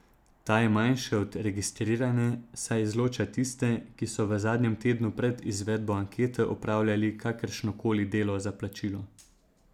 Ta je manjša od registrirane, saj izloča tiste, ki so v zadnjem tednu pred izvedbo ankete opravljali kakršno koli delo za plačilo.